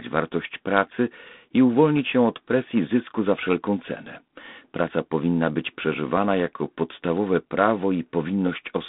wartość pracy i uwolnić ją od presji zysku za wszelką cenę. Praca powinna być przeżywana jako podstawowe prawo i powinność